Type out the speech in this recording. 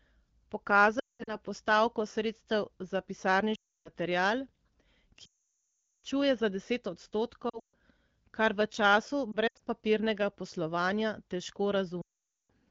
Pokazal je na postavko sredstev za pisarniški material, ki povečuje za deset odstotkov, kar v času brezpapirnega poslovanja težko razume.